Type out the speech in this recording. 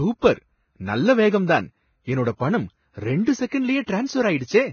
Super. நல்ல வேகம்தான். என்னோட பணம் ரெண்டு செகண்ட்லயே ட்ரான்ஸ்ஃபர் ஆயிடுச்சே.